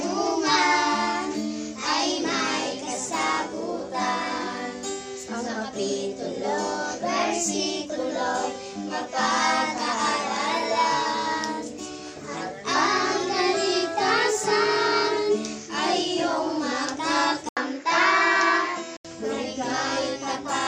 katanungan ay may kasagutan sa kapitulo, versikulo, mapatanungan.